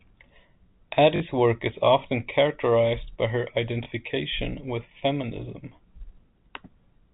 Attie's work is often characterized by her identification with feminism.